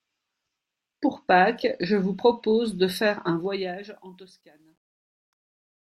Pour Pâques, je vous propose de faire un voyage en Toscane.